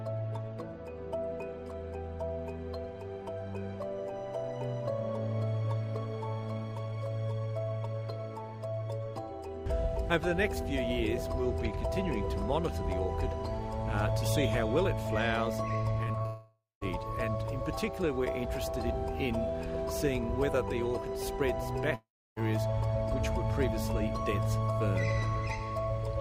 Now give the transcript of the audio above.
Over the next few years, we'll be continuing to monitor the orchid uh, to see how well it flowers and seed. And in particular, we're interested in, in seeing whether the orchid spreads back areas which were previously dense fern.